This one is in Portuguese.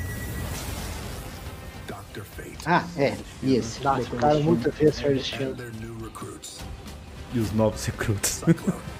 Ah, é. E esse. Nossa, tá, ficaram é muito feio E os novos recrutas.